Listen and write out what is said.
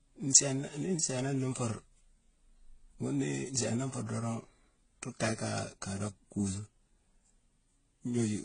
Nsééna, ni nsééna ni nfur, ghune ni nsééna nfur dorong, nruu kaye ka dock, kuusu.